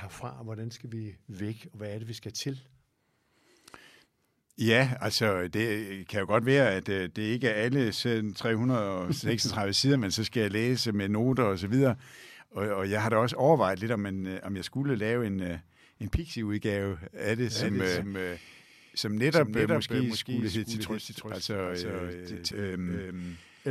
herfra, hvordan skal vi væk, og hvad er det, vi skal til? Ja, altså det kan jo godt være, at øh, det ikke er alle 336 sider, men så skal jeg læse med noter og så videre. Og, og jeg har da også overvejet lidt, om, man, øh, om jeg skulle lave en, øh, en pixie-udgave af det, ja. som, som netop måske skulle hedde til trøst. Altså til Øhm,